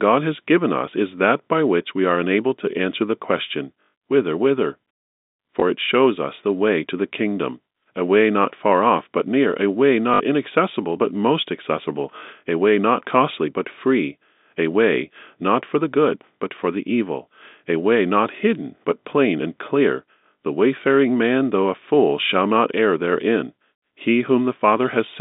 God has given us is that by which we are enabled to answer the question, Whither, whither? For it shows us the way to the kingdom a way not far off but near, a way not inaccessible but most accessible, a way not costly but free, a way not for the good but for the evil, a way not hidden but plain and clear. The wayfaring man, though a fool, shall not err therein. He whom the Father has